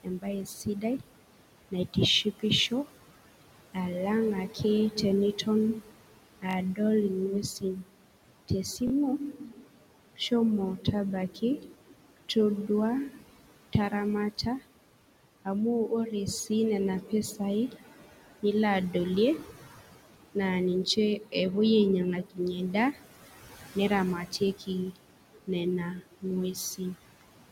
embae sidai naitishipisho alanga ake eniton adol ngwesi tesimu shomo tabaki taramata amu ore si nona pisai nilo adolie na ninche epuoi ainyangakinyie endaa naramatieki nona ngwesi.